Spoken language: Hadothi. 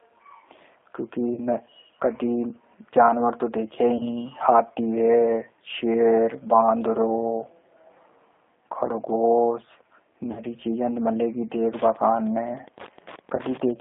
क्योंकि कदी जानवर तो देख्या नी शेर, खरगोश, बंदर, हाथी नरी चीजा मलेगी देखबा काने। कदी देख्या